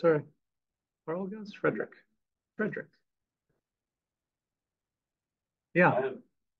sorry. Carl Gauss, Frederick, Frederick. Yeah